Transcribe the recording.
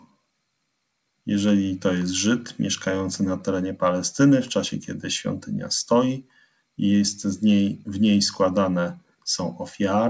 jeżeli to jest Żyd mieszkający na terenie Palestyny w czasie, kiedy świątynia stoi i jest z niej, w niej składane są ofiary